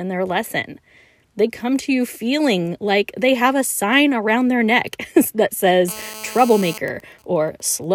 in their lesson. They come to you feeling like they have a sign around their neck that says troublemaker or slow